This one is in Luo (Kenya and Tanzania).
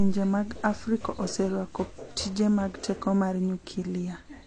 Pinje mag Afrika oserwako tije mag teko mar nyukilia.